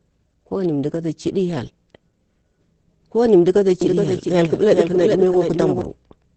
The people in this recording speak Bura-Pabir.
kowani mda kata chiɗi hyel kowani mdah kata chidi hyel ƙabula ɗufu na dimi akwa kuta mburu,